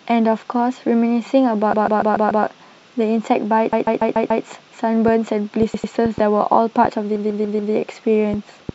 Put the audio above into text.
and of course reminiscing about the insect bites sunburn and blisters that were all part of the experience